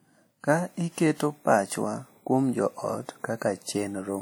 Ka iketo pachwa kuom joot kaka chenro,